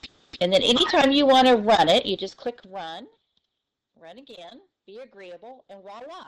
and then anytime you want to run it, you just click run, run again, be agreeable, and voila.